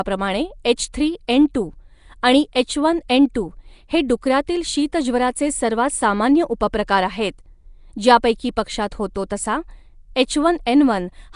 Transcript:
मनुष्याप्रमाणे H three N two आणि H one N two हे डुकरांतील शीतज्वराचे सर्वांत सामान्य उपप्रकार आहेत, ज्यापैकी पक्ष्यांत होतो तसा, एचवनएनवन